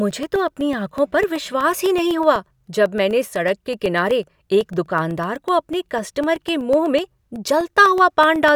मुझे तो अपनी आँखों पर विश्वास ही नहीं हुआ जब मैंने सड़क के किनारे एक दुकानदार को अपने कस्टमर के मुंह में जलता हुआ पान